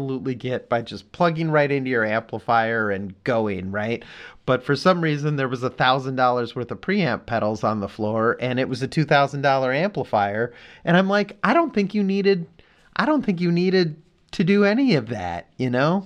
get by just plugging right into your amplifier and going, right? But for some reason, there was a $1,000 worth of preamp pedals on the floor and it was a $2,000 amplifier. And I'm like, I don't think you needed, I don't think you needed to do any of that, you know?